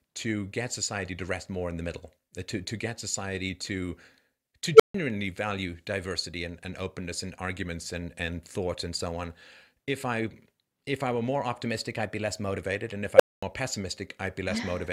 to get society to rest more in the middle, uh, to, to get society to to genuinely value diversity and, and openness and arguments and, and thought and so on. If I if I were more optimistic, I'd be less motivated, and if more pessimistic, I'd be less motivated.